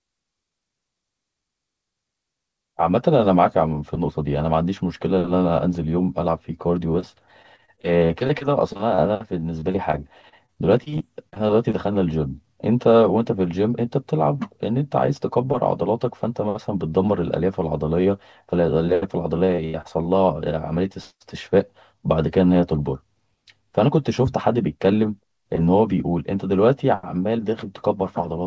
عامة أنا معاك يا عم في النقطة دي أنا ما عنديش مشكلة إن أنا أنزل يوم ألعب فيه كارديو بس آه، كده كده أصلا أنا أنا في- بالنسبة لي حاجة دلوقتي إحنا دلوقتي دخلنا الجيم أنت وأنت في الجيم أنت بتلعب إن أنت عايز تكبر عضلاتك فأنت مثلا بتدمر الألياف العضلية فالألياف العضلية يحصل لها آه، عملية استشفاء بعد كده إن هي تكبر فانا كنت شفت حد بيتكلم ان هو بيقول انت دلوقتي عمال داخل تكبر في عضلاتك